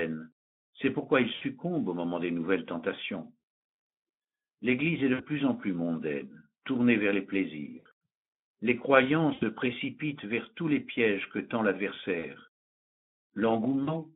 C'est pourquoi ils succombent au moment des nouvelles tentations. L'Église est de plus en plus mondaine. Tournés vers les plaisirs. Les croyants se précipitent vers tous les pièges que tend l'adversaire. L'engouement